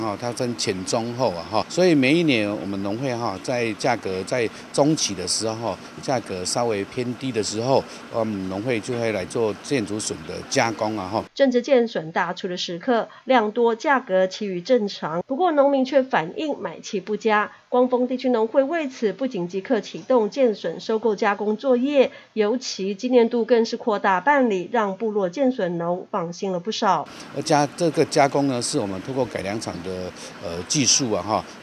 哈，它分前、中、后啊哈，所以每一年我们农会哈，在价格在中期的时候价格稍微偏低的时候，我们农会就会来做建竹笋的。加工啊哈！正值建笋大出的时刻，量多价格趋于正常，不过农民却反映买气不佳。光丰地区农会为此不仅即刻启动建笋收购加工作业，尤其今年度更是扩大办理，让部落建笋农放心了不少。而加这个加工呢，是我们通过改良厂的呃技术啊哈，